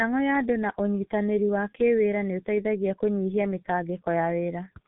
Mĩhango ya andũ na ũnyitanĩri wa kĩwĩra nĩ ũteithagiankũnyihia mĩtangĩko ya wĩra.